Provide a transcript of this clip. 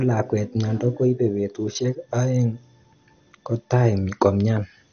lakwet myondo koibe betusiek aeng kotai komyan